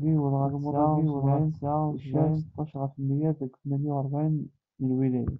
Agemmuḍ-agi yewweḍ ɣer tesεa u sebεin ticcer seṭṭac ɣef mya deg tmanya u rebεin n lwilayat.